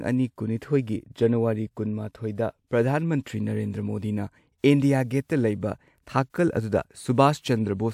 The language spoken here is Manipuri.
ꯑꯅꯤ ꯀꯨꯟꯅꯤꯊꯣꯏꯒꯤ ꯖꯅꯨꯋꯥꯔꯤ ꯀꯨꯟꯃꯥꯊꯣꯏꯗ, ꯄ꯭ꯔꯙꯥꯟ ꯃꯟꯇ꯭ꯔꯤ ꯅꯔꯦꯟꯗ꯭ꯔ ꯃꯣꯗꯤꯅ ꯏꯟꯗꯤꯌꯥ ꯒꯦꯠꯇ ꯂꯩꯕ ꯊꯀꯜ ꯑꯗꯨꯗ ꯁꯨꯚꯥꯁ ꯆꯟꯗ꯭ꯔ